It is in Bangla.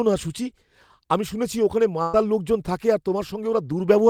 না, সূচি। আমি শুনেছি ওখানে মাতাল লোকজন থাকে আর তোমার সঙ্গে ওরা দুর্ব্যবহার